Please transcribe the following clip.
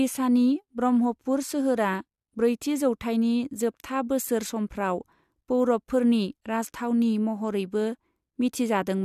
अ'डिशानि ब्रह्मपुर सोहोरआ ब्रैथि जौथाइनि जोबथा बोसोर समफ्राव पौरवफोरनि राजथावनि महरैबो मिथिजादोंमोन।